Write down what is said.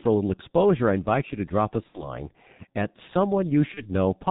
for a little exposure, I invite you to drop us line at Someone You Should Know